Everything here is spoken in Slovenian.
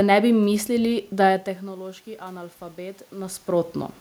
ne bi mislili, da je tehnološki analfabet, nasprotno.